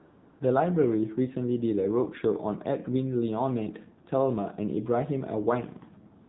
The Library recently did A roadshow on Edwy Lyonet Talma and Ibrahim Awang